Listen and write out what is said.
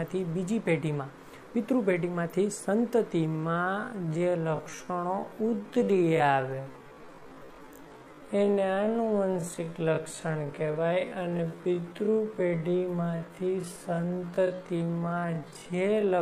બીજી પેઢીમાં પિતૃ પેઢીમાંથી સંતતિમાં જે લક્ષણો ઉતરી આવે એને આનુવંશિક લક્ષણ કહેવાય અને પિતૃપેઢીમાંથી સંતતિમાં જે